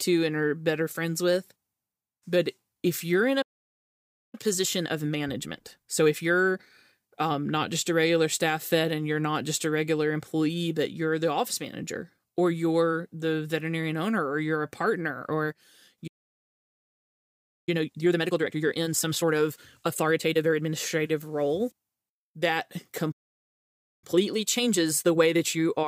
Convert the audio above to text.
to and are better friends with. But if you're in a position of management, so if you're um, not just a regular staff vet and you're not just a regular employee, but you're the office manager or you're the veterinarian owner or you're a partner or, you know, you're the medical director, you're in some sort of authoritative or administrative role, that completely changes the way that you